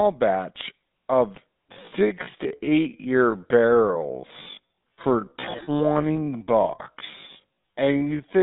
batch of six to eight year barrels for 20 bucks. And you